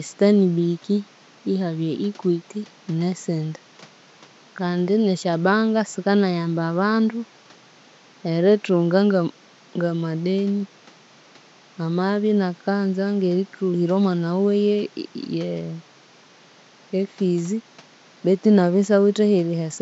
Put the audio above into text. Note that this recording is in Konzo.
stanbic, ihabya equity, n'esindi, kandi n'esyabanka sikanayamba abandu erithunga ng'ama ng'ama deni, amabya inakanza ng'erithuhira omwana wiwe y'e e y'ee e efees, betu inabya isawithe aheriha